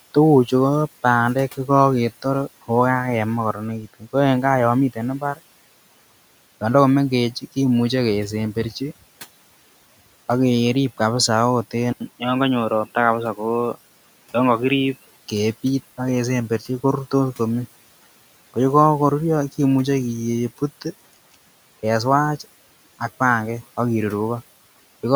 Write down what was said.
tuguchu ko bandek che koketor ak kemaa ko korononekitun ko en gaa yomiten imbar kimuche kesemberji ak keib kabisa ot yon konyo ropta kabisa ko yon kokirib kepit ak kesemberji korurtos komie ko yego koruryo kimuche keput ii keswaj ak panget ak kirurugot. Ye